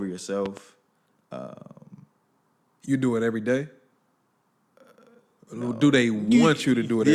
yourself. Um, you do it every day. No. Do they want you to do it?